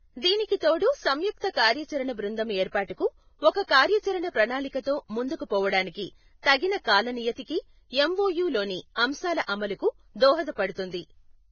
దీనికి తోడు సంయుక్త కార్యాచరణ బృందం ఏర్పాటుకు, ఒక కార్యాచరణ ప్రణాళికతో ముందుకు పోవడానికి, తగిన కాలనియతికి, ఎంఒయు లోని అంశాల అమలుకు దోహదపడుతుంది.